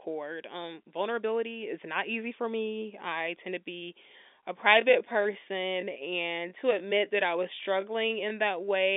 record. Um, vulnerability is not easy for me. I tend to be a private person, and to admit that I was struggling in that way